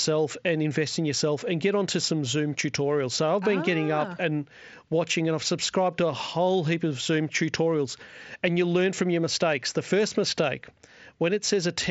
yourself and invest in yourself and get onto some Zoom tutorials. So I've been ah. getting up ah. and watching and I've subscribed to a whole heap of Zoom tutorials and you learn from your mistakes. The first mistake, when it says a 10